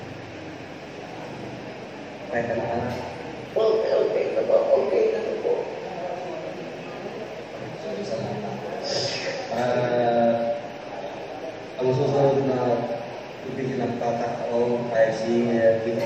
Teka lang. Okay, okay na ba? Okay na po. Sorry sa mga. Uh, ang susunod na hindi nagtatakong ay si